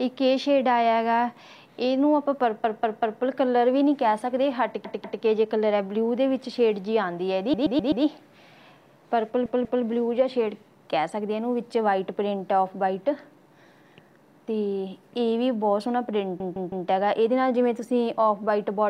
ਇੱਕ ਇਹ ਸ਼ੇਡ ਆਇਆਗਾ ਇਹਨੂੰ ਆਪਾਂ ਪਰਪਲ ਕਲਰ ਵੀ ਨਹੀਂ ਕਹਿ ਸਕਦੇ ਹਟ ਕੇ ਜੇ ਕਲਰ ਹੈ ਬਲੂ ਦੇ ਵਿੱਚ ਸ਼ੇਡ ਜੀ ਆਂਦੀ ਹੈ ਇਹਦੀ ਪਰਪਲ ਬਲੂ ਜਾਂ ਸ਼ੇਡ ਕਹਿ ਸਕਦੇ ਇਹਨੂੰ ਵਿੱਚ ਵਾਈਟ ਪ੍ਰਿੰਟ ਆਫ ਵਾਈਟ ਤੇ ਇਹ ਵੀ ਬਹੁਤ ਸੋਹਣਾ ਪ੍ਰਿੰਟ ਹੈਗਾ ਇਹਦੇ ਨਾਲ ਜਿਵੇਂ ਤੁਸੀਂ ਆਫ ਵਾਈਟ